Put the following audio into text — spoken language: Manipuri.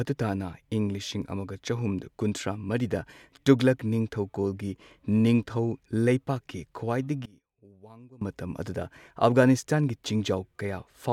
ꯚꯥꯇꯨꯇꯥꯅ ꯏꯪ ꯂꯤꯁꯤꯡ ꯑꯃꯒ ꯆꯍꯨꯝ ꯀꯨꯟꯊ꯭ꯔꯥ ꯃꯔꯤꯗ ꯇꯨꯘꯂꯛ ꯅꯤꯡꯊꯧꯀꯣꯜꯒꯤ ꯅꯤꯡꯊꯧ ꯂꯩꯕꯥꯛꯀꯤ ꯈ꯭ꯋꯥꯏꯗꯒꯤ ꯋꯥꯡꯕ ꯃꯇꯝ ꯑꯗꯨꯗ ꯑꯐꯘꯥꯅꯤꯁꯇꯥꯟꯒꯤ ꯆꯤꯡꯖꯥꯎ ꯀꯌꯥ